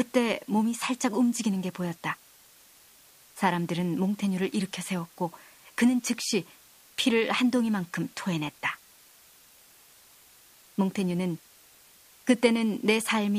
그때 몸이 살짝 움직이는 게 보였다. 사람들은 몽테뉴를 일으켜 세웠고 그는 즉시 피를 한 동이만큼 토해냈다. 몽테뉴는 그때는 내 삶이